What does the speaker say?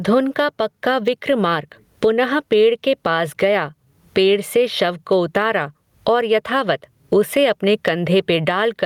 धुन का पक्का विक्रमार्क, पुनः पेड़ के पास गया, पेड़ से शव को उतारा, और यथावत्, उसे अपने कंधे पे डालकर,